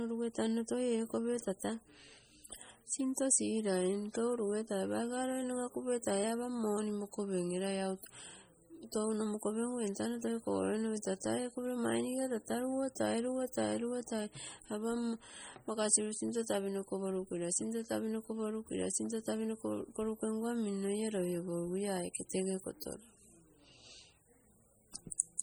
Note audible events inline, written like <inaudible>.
lugetanno ekopiro tata sinto sisiran tou rugetai paiga loi noga kupetai apam moni mokopere lai au moni tou mokopengu entano toi koloinogim tata ekopiro mainiga tata rugo tai, lugo tai, lugo tai, aapam makasiru sinto tapinoko prukira sinto tapinoko porukira, <unintelligible> porukira porukengua minno pa loi opogii ia aike rege sinto kololo.